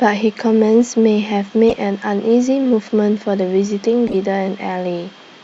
but his comments may have made an uneasy movement for the visiting leader and ally